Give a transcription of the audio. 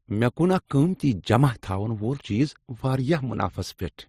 مےٚ کن اکَھ قۭمتی جمع تھاون وول چیز واریاہ مُنافَس پیٹھ